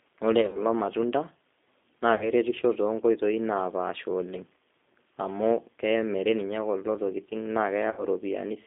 Ore kulo matunda, naa keretisho tonkoitoii napaasha oleng. Amu emiri ninye kulo tokiting na keyau iropiyiani